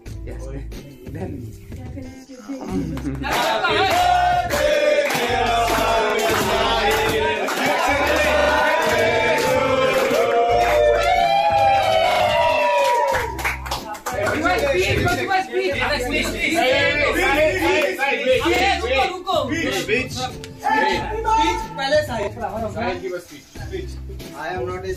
Bitch. Speech पहले I am not A